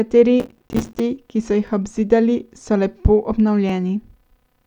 Nekateri, tisti, ki so jih obzidali, so lepo obnovljeni.